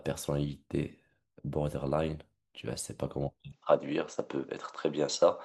personnalité borderline, tu vois, je sais pas comment traduire, ça peut être très bien ça.